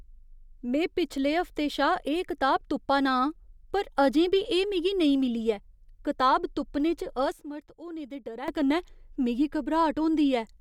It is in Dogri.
में पिछले हफ्ते शा एह् कताब तुप्पा ना आं पर अजें बी एह् मिगी नेईं मिली ऐ। कताब तुप्पने च असमर्थ होने दे डरै कन्नै मिगी घबराट होंदी ऐ।